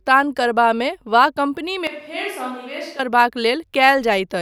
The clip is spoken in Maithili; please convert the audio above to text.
भुगतान करबामे वा कम्पनीमे फेरसँ निवेश करबाक लेल कयल जाइत